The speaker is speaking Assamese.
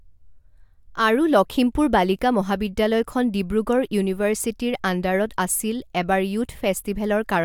আৰু লখিমপুৰ বালিকা মহাবিদ্যালয়খন ডিব্ৰুগড় ইউনিভাৰ্ছিটিৰ আণ্ডাৰত আছিল এবাৰ য়ুথ ফেষ্টিভেলৰ